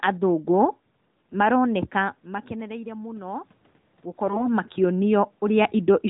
athũngũ, maroneka makenereire mũno gũkorwo makĩonia ũrĩa indo